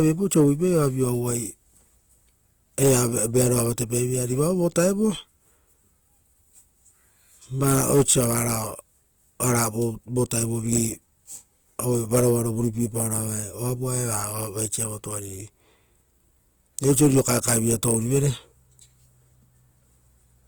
oisio riro kaekaevira